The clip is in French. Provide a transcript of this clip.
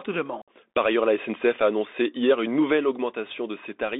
demande. Par ailleurs, la SNCF a annoncé hier une nouvelle augmentation de ses tarifs,